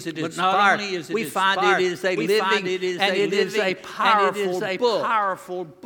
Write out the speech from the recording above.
But not only is it inspired, we find it is a living and it is a powerful